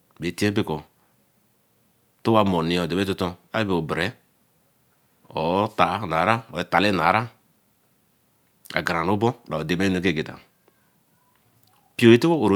be tien pe kor to wa enu etataton abo bere or tar naira or tale naira okarolobo beh debenu keranu egeta. Mpio tiwo oro